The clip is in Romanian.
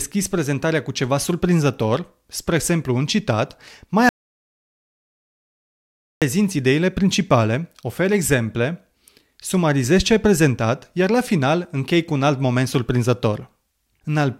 deschizi prezentarea cu ceva surprinzător, spre exemplu un citat, mai prezinți ideile principale, oferi exemple, sumarizezi ce ai prezentat, iar la final închei cu un alt moment surprinzător. În al